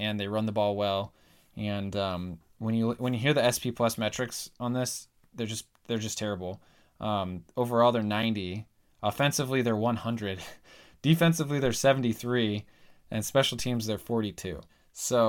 and they run the ball well. And um, when you when you hear the SP plus metrics on this, they're just they're just terrible. Um, overall, they're 90. Offensively, they're 100. Defensively, they're 73, and special teams they're 42. So